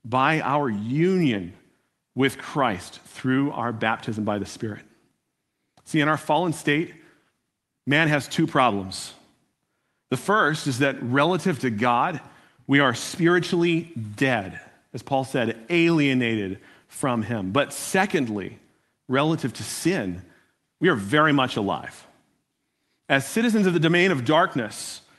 by our union with Christ through our baptism by the Spirit. See, in our fallen state, man has two problems. The first is that relative to God, we are spiritually dead, as Paul said, alienated from him. But secondly, relative to sin, we are very much alive. As citizens of the domain of darkness,